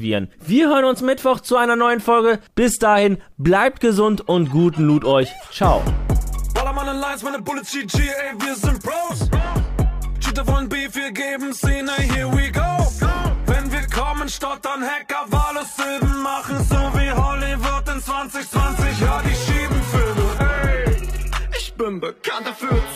Wir hören uns Mittwoch zu einer neuen Folge. Bis dahin, bleibt gesund und guten Loot euch. Ciao. wir geben here we go stottern Hacker, wahllos Silben machen, so wie Hollywood in 2020. Ja, die schieben Filme, ey. Ich bin bekannt dafür